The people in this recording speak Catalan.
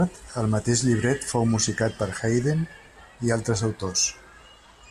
el mateix llibret fou musicat per Haydn i altres autors.